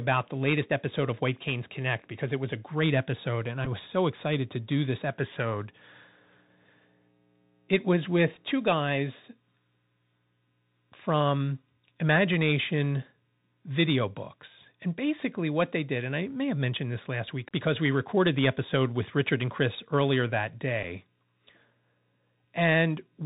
about the latest episode of White Canes Connect because it was a great episode and I was so excited to do this episode. It was with two guys from Imagination Video Books. And basically, what they did, and I may have mentioned this last week because we recorded the episode with Richard and Chris earlier that day and